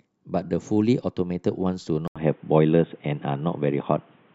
but the fully automatic ones do not have boilers and are not very hot